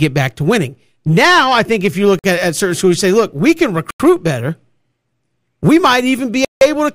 get back to winning. Now, I think if you look at, at certain schools, you say, look, we can recruit better. We might even be able to